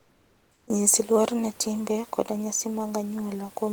Nyis luor ne timbe koda nyasi mag anyuola kuom